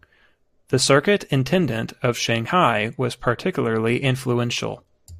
The circuit intendant of Shanghai was particularly influential.